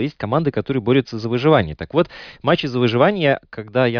есть команды, которые борются за выживание. Так вот, матчи за выживание, когда я